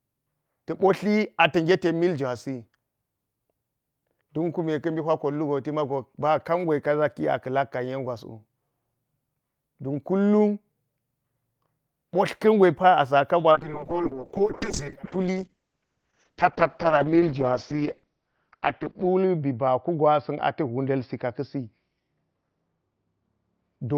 ta̱ botli ata̱ nge ten miljwasi ti kume ka̱ mbi hwa kol wugo ti mago ba kangi ka pi aka̱ la̱k kan yen gwaswu, kullum botl kangwe de la sa ka mbit ka̱ kolgo ko, ta̱ ʒe ka tuli ta tattara miljwasi ata bul mbi ba ku gwasi ata̱ hwunda̱ h si ka kasi